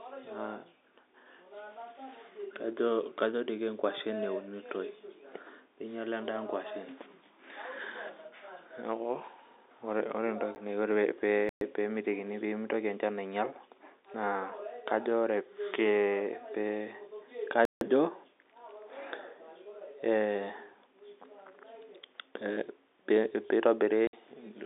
kajo doi kenkwashen eunitoi meinyala nkwashen ,neeku ore pee emitikini pee mitoki enchan ainyala, kajo pee eitobiri